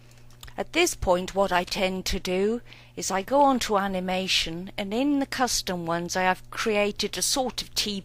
At this point what I tend to do is I go on to animation and in the custom ones I have created a sort of